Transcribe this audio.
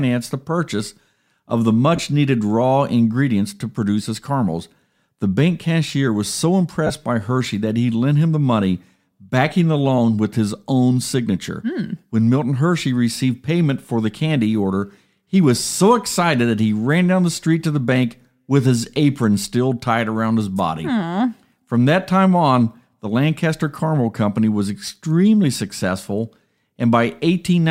finance the purchase of the much needed raw ingredients to produce his caramels. The bank cashier was so impressed by Hershey that he lent him the money, backing the loan with his own signature. Hmm. When Milton Hershey received payment for the candy order, he was so excited that he ran down the street to the bank with his apron still tied around his body. Aww. From that time on, the Lancaster Caramel Company was extremely successful, and by